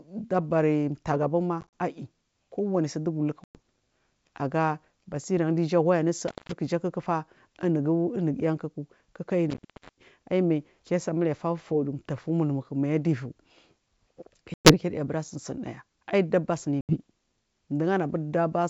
dabari mtagu ban kuma aiyi kowani suɗugu luku aga ɓasiragu ɗuiyu awayi su kuku fa kuja umugiyangu kuku aiyi almai kisa muliyapa fordu mtufu umulmuku mayu aduvu ku hirkirya abura sa sundaya ai ɗaɓa asuini ivi mdugu anu abeni ɗaba